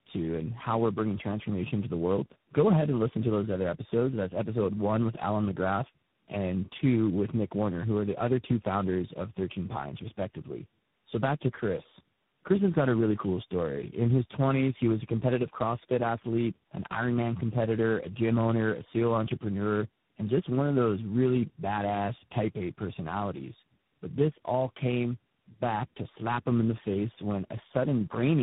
to and how we're bringing transformation to the world, go ahead and listen to those other episodes. That's episode one with Allan McGrath and two with Nic Warner, who are the other two founders of 13 Pines, respectively. So back to Chris. Chris has got a really cool story. In his 20s, he was a competitive CrossFit athlete, an Ironman competitor, a gym owner, a serial entrepreneur, and just one of those really badass type A personalities. But this all came back to slap him in the face when a sudden brain